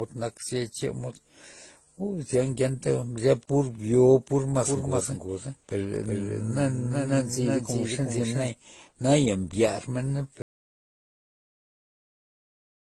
nak zya chemod uu zya ngenta zya pur byo pur mas ngoza per na- na nzida komo nzimen naya, naya mbyar mena per nayana